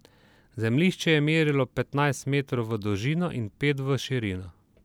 Zemljišče je merilo petnajst metrov v dolžino in pet v širino.